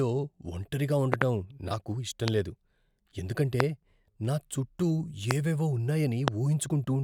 ఒంటరిగా ఉండటం నాకు ఇష్టం లేదు, ఎందుకంటే నా చుట్టూ ఏవేవో ఉన్నాయని ఊహించుకుంటూంటాను.